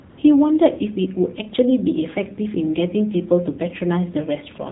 he wondered if it would actually be effective in getting people to patronise the restaurant